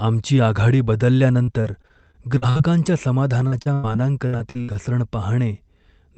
आमची आघाडी बदलल्यानंतर ग्राहकांच्या समाधानाच्या मानांकनातील घसरण पाहणे